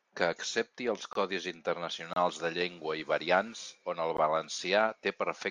Que accepti els codis internacionals de llengua i variants, on el valencià té perfecta